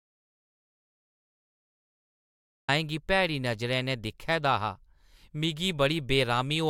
महिलाएं गी भैड़ी नजरी नै दिक्खै दा हा, मिगी बड़ी बेरामी